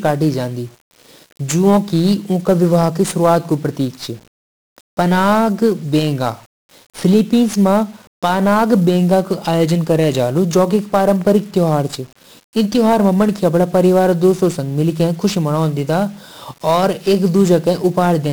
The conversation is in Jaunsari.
मेल-जोल दिखादिन। खाना, जैसे मसालेदार करी और मिठाई, दुनियाभर म प्रसिद्ध छन। भारत म मंदिर, मस्जिद और गुरुद्वारा हर जगह